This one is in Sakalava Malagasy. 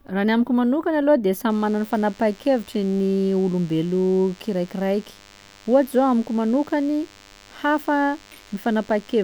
Raha ny amiko manokany aloha de samy manana ny fanapahan-kevitriny ny olombelo kiraikiraiky, ohats'izao amiko manokany: hafa ny fanapahan-kevitsy